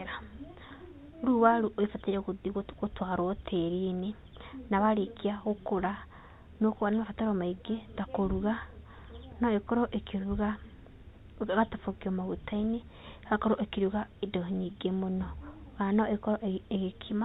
Rĩu waru ũyũ ũbataire gũthi gũtwaro tĩĩri-inĩ, na warĩkia gũkũra, nĩ ũkoragwo na mabataro maingĩ ta kũruga. No ĩkorwo ĩkĩruga ĩgatobokio maguta-inĩ, ĩgakorwo ĩkĩruga indo nyingĩ mũno. O na no ĩkorwo ĩgĩkima